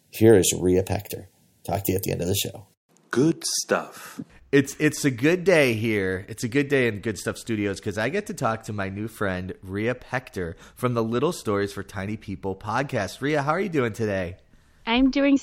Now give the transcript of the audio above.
Here is Rhea Pechter. Talk to you at the end of the show. Good stuff. It's it's a good day here. It's a good day in Good Stuff Studios because I get to talk to my new friend Rhea Pechter from the Little Stories for Tiny People podcast. Rhea, how are you doing today? I'm doing